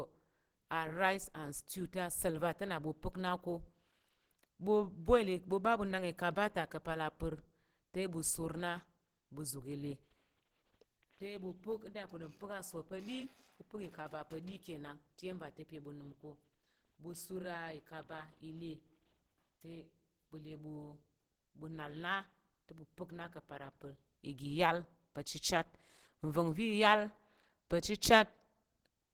a rice and stew te sal vate na wu pək na ko wu boil wuba wu nak icaba ta ko pa per te ɓu sur na ɓu zuk i le te ɓu pək nda ya pa̱ u ɗom pək aso ka̱ ɗi wu pək ka̱ ɓa paɗi ka̱ nang te iya̱m va te pa̱ ɓu nəm ko ɓu sur a i ka̱ ɓa ile te ɓu le ɓu ɓu nal na te ɓu pək na ka̱ pal a pər iga yal chichyat nva̱ngva̱ iyal pa̱ chichyat.